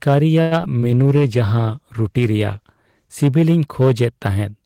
ᱵᱮᱠᱟᱨᱤᱼᱟᱜ ᱢᱮᱱᱩᱨᱮ ᱡᱟᱦᱟᱸ ᱨᱩᱴᱤ ᱨᱮᱭᱟᱜ ᱥᱤᱵᱤᱞ ᱤᱧ ᱠᱷᱚᱡᱽ ᱮᱫ ᱛᱟᱦᱮᱸᱫ